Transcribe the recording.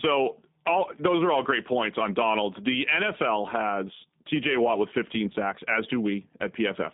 so all those are all great points on Donald. The NFL has TJ Watt with 15 sacks, as do we at PFF,